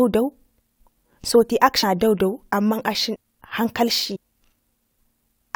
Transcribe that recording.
dagdau sote akshina dagdau amman hankalshi